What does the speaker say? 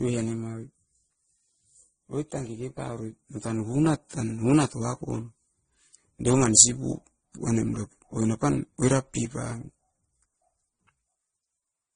Sueanum roit eran moino tan oit puna puevait, mine tan unatom,